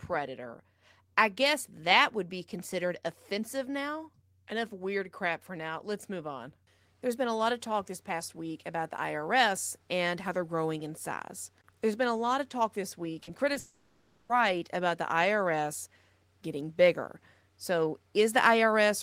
Predator. I guess that would be considered offensive now. Enough weird crap for now. Let's move on. There's been a lot of talk this past week about the IRS and how they're growing in size. There's been a lot of talk this week and criticism right about the IRS getting bigger. So, is the IRS